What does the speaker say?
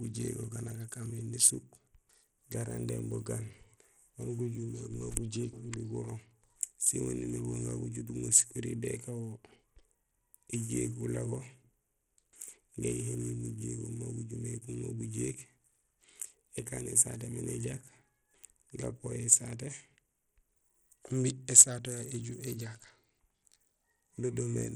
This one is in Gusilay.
gujégol ga nak akaan mé nésuk; garandéén bugaan wan gujumé guŋa gujéék imbi gurooŋ sin waan umimé bagaan gagu ujut guŋa sikorihil békan wo: éjéék bulago, gayihénil mujégum man gujumé guŋa gujéék, ékaan ésaté miin éjak, gapooy ésaté pépé imbi ésaté yayu éju éjak; do doomé